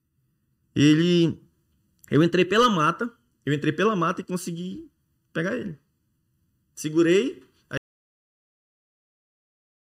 Ele eu entrei pela mata, eu entrei pela mata e consegui pegar ele. Segurei, aí